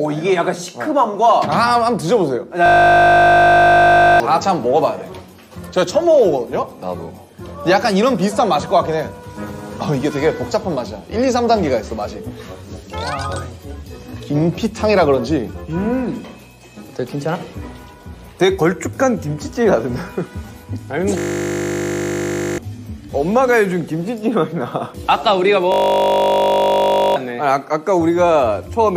어 이게 약간 시큼함과 아 한번 드셔보세요. 자, 다 참 먹어봐야 돼. 제가 처음 먹어보거든요. 나도. 약간 이런 비슷한 맛일 것 같긴 해. 아, 이게 되게 복잡한 맛이야. 1, 2, 3단계가 있어, 맛이. 아, 김피탕이라 그런지. 음. 되게 괜찮아? 되게 걸쭉한 김치찌개 같은데. 뭐. 엄마가 해준 김치찌개 맛이 나. 아까 우리가 먹어봤던 않네. 아니, 아, 아까 우리가 처음에